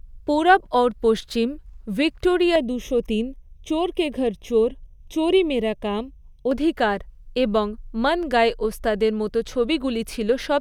Purab Aur Pachhim', 'Victoria দুশোতিন', 'চোর কে ঘর চোর', 'চোরি মেরা কাম', 'অধিকার' এবং 'মান গায়ে ওস্তাদ' এর মতো ছবিগুলি ছিল